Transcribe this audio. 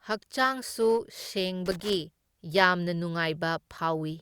ꯍꯛꯆꯥꯡꯁꯨ ꯁꯦꯡꯕꯒꯤ ꯌꯥꯝꯅ ꯅꯨꯡꯉꯥꯏꯕ ꯐꯥꯎꯏ꯫